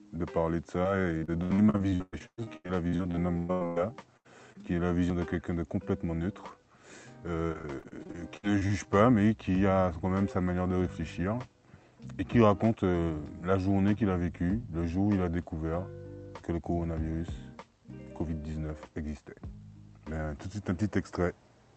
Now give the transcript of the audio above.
de parler de ça et de donner ma vision des choses, qui est la vision d'un homme lambda, qui est la vision de quelqu'un de complètement neutre euh, qui ne juge pas, mais qui a quand même sa manière de réfléchir et qui raconte euh, la journée qu'il a vécue, le jour où il a découvert que le coronavirus Covid-19 existait. Mais ben, tout de suite un petit extrait